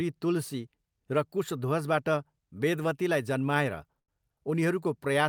तुलसी र कुशध्वजबाट वेदवतीलाई जन्माएर उनीहरूको